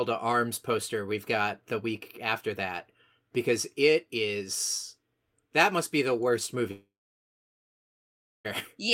to Arms poster we've got the week after that because it is. That must be the worst movie